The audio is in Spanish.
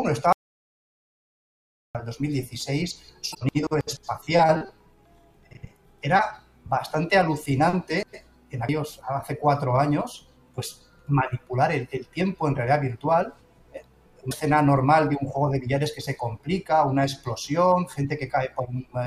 1 estaba el 2016, sonido espacial. Eh, era bastante alucinante en aquellos, hace cuatro años, pues manipular el, tiempo en realidad virtual. Eh, escena normal de un juego de billares que se complica, una explosión, gente que cae eh,